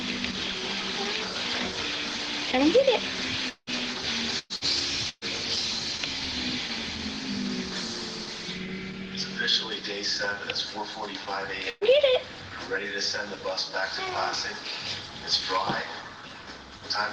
Come get it. It's officially day seven. It's 4:45 a.m. Come get it. ready to send the bus back to Classic. It's dry. Time